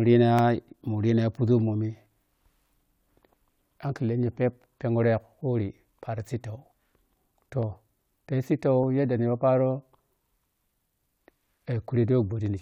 murina murina ya puzo mani hankali lenya phep pheghiro ya kuri paari sittau toh tayi siffa yadda ni yo paaro eh kuret yo ɓhati